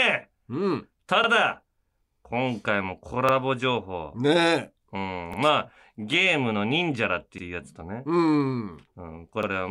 ねえうん。ただ、今回もコラボ情報。ねえ。うん。まあ、ゲームの忍者らっていうやつとね。うん。うん。これは